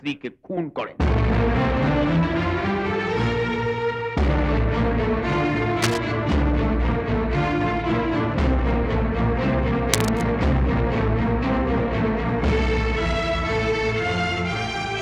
স্ত্রীকে খুন করেন